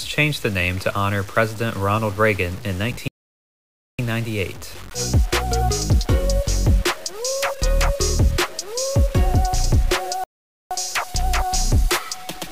changed the name to honor President Ronald Reagan in 1998.